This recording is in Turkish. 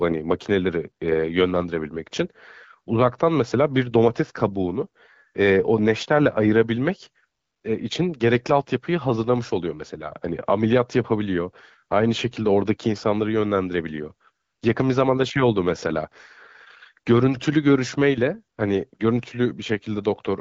hani makineleri e, yönlendirebilmek için uzaktan mesela bir domates kabuğunu e, o neşterle ayırabilmek e, için gerekli altyapıyı hazırlamış oluyor mesela. Hani ameliyat yapabiliyor. Aynı şekilde oradaki insanları yönlendirebiliyor. Yakın bir zamanda şey oldu mesela. Görüntülü görüşmeyle hani görüntülü bir şekilde doktor